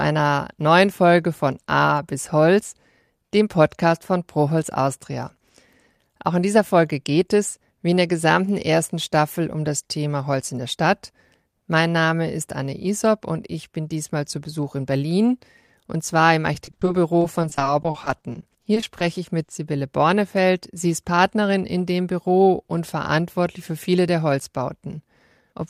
einer neuen Folge von A bis Holz, dem Podcast von Proholz Austria. Auch in dieser Folge geht es, wie in der gesamten ersten Staffel, um das Thema Holz in der Stadt. Mein Name ist Anne Isop und ich bin diesmal zu Besuch in Berlin und zwar im Architekturbüro von Sauerbruch Hatten. Hier spreche ich mit Sibylle Bornefeld. Sie ist Partnerin in dem Büro und verantwortlich für viele der Holzbauten.